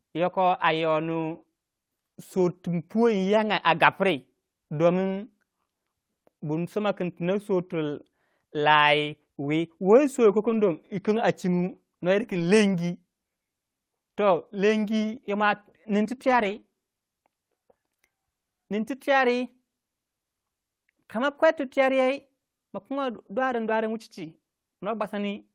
yokoh a nyonu souri tin puwei in yi yanga a gapri don bu insoma kin tina souw ti lah wi. wwoyi souw kikan don a chingu no yir kin lengyi, toh yoma lengyi, nin tu twiyari. kama kwei ti twiyari yei ma kinguwei duarin duarin wuchi chi. noh bwasani